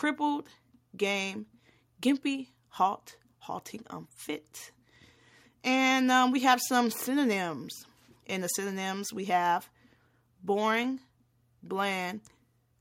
crippled, game, gimpy, halt, halting, unfit. And um, we have some synonyms. In the synonyms, we have boring, bland,